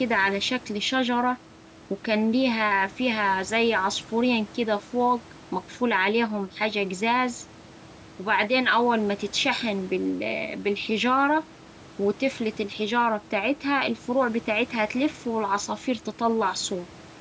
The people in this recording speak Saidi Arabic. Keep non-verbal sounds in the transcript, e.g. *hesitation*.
كدا على شكل شجرة وكان ليها *hesitation* فيها زي عصفورين كدا فوق مقفول عليه حاجة قزاز. وبعدين أول ما تتشحن بال *hesitation* بالحجارة وتفلت الحجارة بتاعتها الفروع بتاعتها تلف والعصافير تطلع صوت.